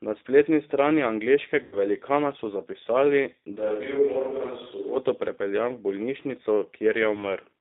Na spletni strani angleškega velikana so zapisali, da je bil Morgans v soboto prepeljan v bolnišnico, kjer je umrl.